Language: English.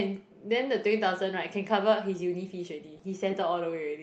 can then the twenty thousand right can cover his uni fees already he settle all the way